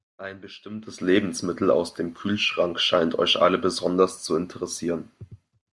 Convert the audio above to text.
Ein bestimmtes Lebensmittel aus dem Kühlschrank scheint euch alle besonders zu interessieren.